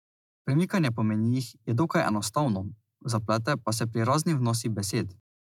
Premikanje po menijih je dokaj enostavno, zaplete pa se pri raznih vnosih besed.